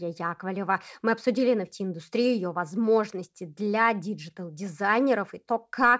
Яковлева. Мы обсудили NFT-индустрию, ее возможности для диджитал-дизайнеров и то, как